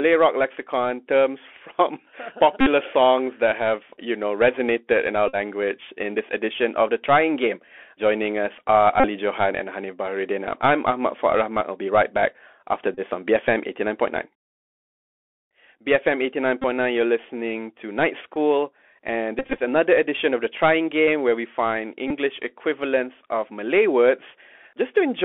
Malay rock lexicon terms from popular songs that have, you know, resonated in our language in this edition of the Trying Game. Joining us are Ali Johan and Hanif Baharuddin. I'm Ahmad Fuad Rahmat. I'll be right back after this on BFM 89.9. BFM 89.9, you're listening to Night School, and this is another edition of the Trying Game where we find English equivalents of Malay words just to